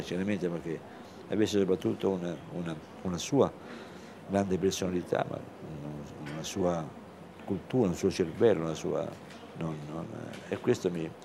chiaramente, ma che avesse soprattutto una, una, una sua grande personalità, ma una, una, sua cultura, un suo cervello, una sua... Non, non, eh, e questo mi,